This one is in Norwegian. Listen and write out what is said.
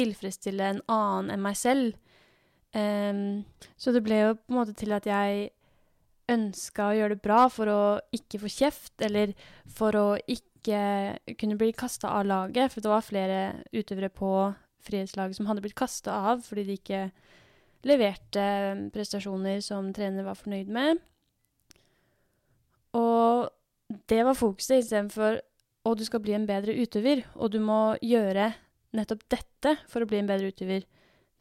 tilfredsstille en annen enn meg selv. Um, så det ble jo på en måte til at jeg ønska å gjøre det bra for å ikke få kjeft, eller for å ikke kunne bli kasta av laget. For det var flere utøvere på frihetslaget som hadde blitt kasta av fordi de ikke leverte prestasjoner som trener var fornøyd med. Og det var fokuset, istedenfor og du skal bli en bedre utøver, og du må gjøre nettopp dette for å bli en bedre utøver.